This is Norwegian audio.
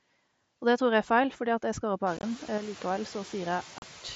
Og det tror jeg er feil, fordi at jeg skarrer på r-en, likevel så sier jeg ert.